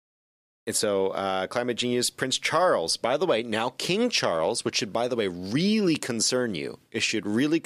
And so, uh, climate genius Prince Charles, by the way, now King Charles, which should, by the way, really concern you. It should really